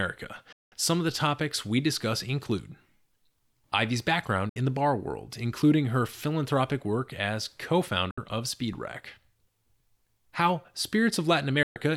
America, some of the topics we discuss include Ivy's background in the bar world, including her philanthropic work as co founder of SpeedRack, how Spirits of Latin America